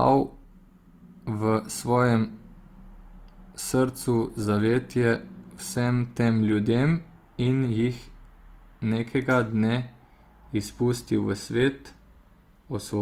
Dal v svojem srcu zavetje vsem tem ljudem in jih nekega dne izpustil v svet,